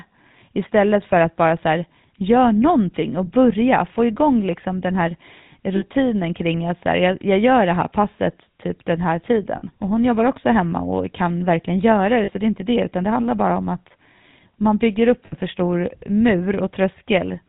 Istället för att bara så här, gör någonting och börja, få igång liksom den här rutinen kring att så här, jag, jag, gör det här passet typ den här tiden. Och hon jobbar också hemma och kan verkligen göra det, så det är inte det, utan det handlar bara om att man bygger upp för stor mur och tröskel